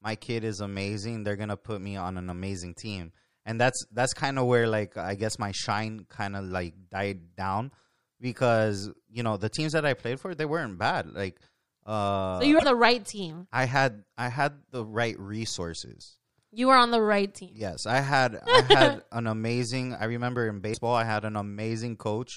my kid is amazing. They're gonna put me on an amazing team, and that's that's kind of where like I guess my shine kind of like died down because you know the teams that I played for they weren't bad. Like, uh, so you the right team. I had I had the right resources. You were on the right team. Yes, I had I had an amazing. I remember in baseball, I had an amazing coach,